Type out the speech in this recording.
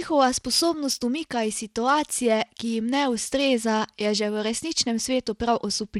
Njihova sposobnost umika iz situacije, ki jim ne ustreza, je že v resničnem svetu prav